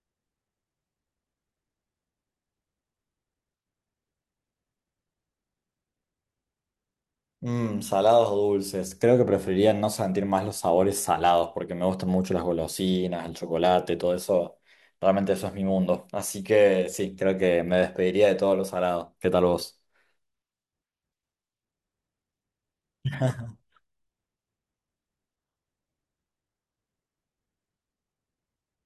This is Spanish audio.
Mm, salados o dulces. Creo que preferiría no sentir más los sabores salados porque me gustan mucho las golosinas, el chocolate, todo eso. Realmente eso es mi mundo. Así que sí, creo que me despediría de todo lo salado. ¿Qué tal vos?